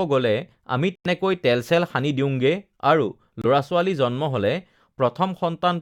গ'লে আমি তেনেকৈ তেল-চেল সানি দিওঁংগে আৰু ল'ৰা-ছোৱালী জন্ম হ'লে প্ৰথম সন্তানটো